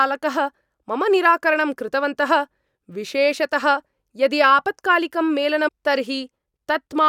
मम निराकरणंकृतवन्तः, विशेषतः यदि आपत्कालिकं मेलनं तर्हि तत्